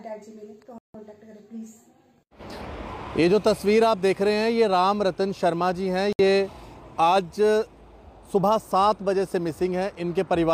dad जी मिले तो हमें कॉन्टेक्ट करें प्लीज़ ये जो तस्वीर आप देख रहे हैं ये राम रतन शर्मा जी हैं ये आज सुबह सात बजे से मिसिंग है इनके परिवार